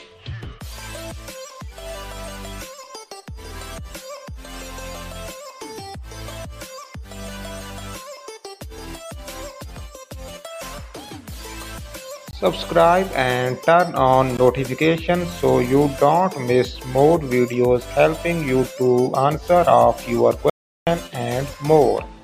subscribe and turn on notifications so you don't miss more videos helping you to answer of your question and more